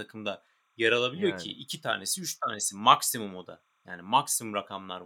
takımda yer alabiliyor yani. ki iki tanesi, üç tanesi maksimum o da. Yani maksimum rakamlar